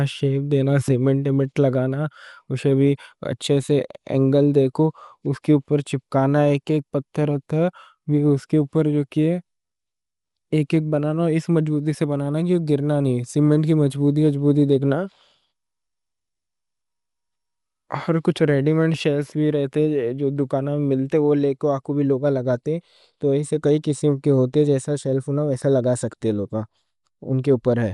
شیپ دینا، سیمنٹ لگانا۔ اسے بھی اچھے سے اینگل دیکھ کے اُس کے اوپر چپکانا، ایک ایک پتھرہ اُس کے اوپر ایک ایک بنانا۔ اس مضبوطی سے بنانا، یہ گرنا نہیں، سیمنٹ کی مضبوطی دیکھنا۔ اور کچھ ریڈی میڈ شیلفز بھی رہتے، جو دکانوں ملتے، وہ لے کو آپ بھی لوگا لگاتے۔ تو ایسے کرنا، جیسا شیلف ہونا ویسا لگا سکتے، لوگا ان کے اوپر ہے۔